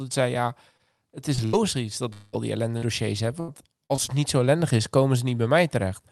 dat zei ja, het is logisch dat ik al die ellende dossiers heb, want als het niet zo ellendig is, komen ze niet bij mij terecht.